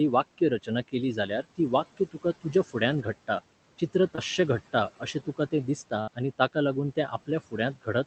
वाक्य रचना केली जाल्यार ती वाक्य तुका तुज्या फुड्यांत घडटा, चित्र तश्शें घडटा अशें तुका तें दिसता आनी ताका लागून तें आपल्या फुड्यांत घडत आसल्या